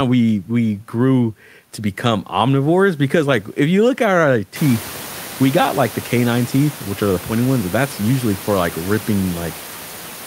we we grew to become omnivores because like if you look at our teeth, we got like the canine teeth, which are the pointy ones, and that's usually for like ripping like